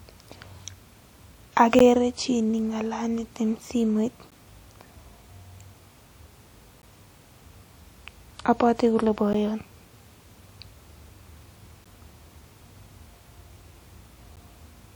Akerei chi neng'alali eng simet ak abwoti ale boyot